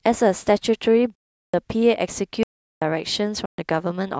as a statutory the P A executes directions from the government